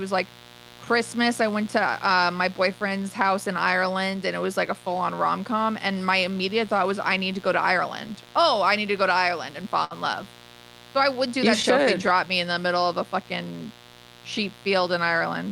was like, Christmas, I went to uh, my boyfriend's house in Ireland and it was like a full on rom com. And my immediate thought was, I need to go to Ireland. Oh, I need to go to Ireland and fall in love. So I would do that show if they dropped me in the middle of a fucking sheep field in Ireland.